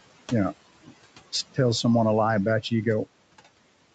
you know, tells someone a lie about you, you go,